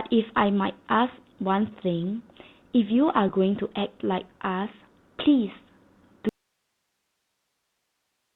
if I might ask one thing if you are going to act like us please